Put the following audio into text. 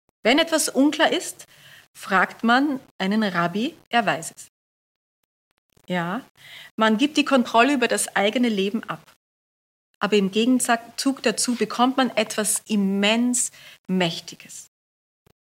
Wenn etwas unklar ist, fragt man einen Rabbi, er weiß es. Ja, man gibt die Kontrolle über das eigene Leben ab. Aber im Gegenzug dazu bekommt man etwas immens Mächtiges.